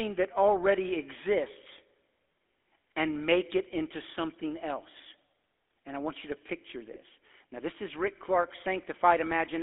that already exists and make it into something else. And I want you to picture this. Now, this is Rick Clark's sanctified imagination